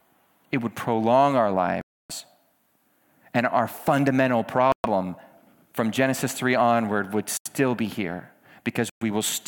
it would prolong our lives. And our fundamental problem from Genesis 3 onward would still be here because we will still